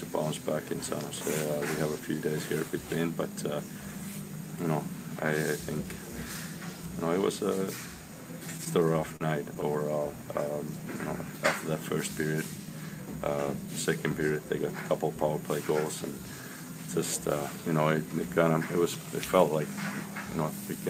to bounce back in San Jose. Uh, we have a few days here between, but uh, you know, I, I, think you know it was a it's a rough night overall. Um, you know, after that first period, uh, second period, they got a couple power play goals and just uh, you know it, it kind of it was it felt like you know we